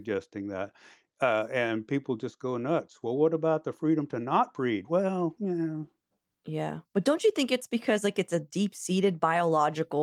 suggesting that. Uh, and people just go nuts. Well, what about the freedom to not breed? Well, yeah. Yeah. But don't you think it's because like it's a deep seated biological